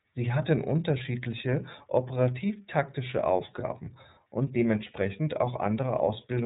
Sie hatten unterschiedliche operativ-taktische Aufgaben und dementsprechend auch andere